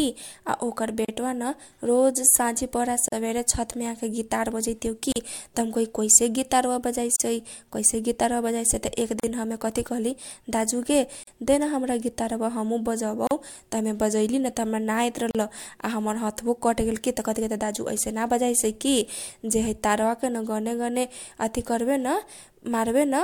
की आ ओकर बेटा वा न रोज साझी पहर आ सबरे छत मे आके गितार बजैतियौ की । त हम कही कैसे गितार वा बजाइसै कैसे गितार वा बजाइसै त एक दिन हमे कथी कहली दाजुगे देन हमरा गितार वा हमहु बजबौ। त हमे बजैलीन त ना आइत रहल आ हमर हात वो कट गेल की । त कथी कहइता दाजु अइसे ना बजाइसै की जे है तारवा केन गने गने अथी करबेन मारबे न